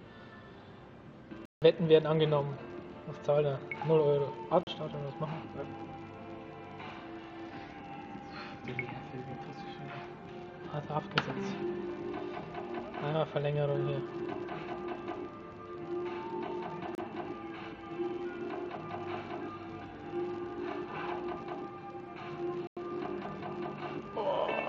Wetten werden angenommen. Was zahlt er? 0 Euro. Autostart und was machen wir? Hart abgesetzt. Einmal Verlängerung hier.